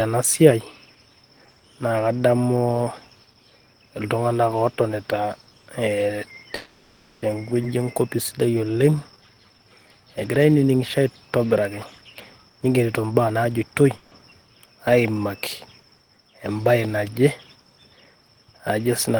ena siai naa kadamu iltung`anak ootonita ee tewueji naijo enkopis sidai oleng. Egira ainining`isho aitobiraki, neigerito imbaa naajoitoi aimaki embae naje ajo naa sii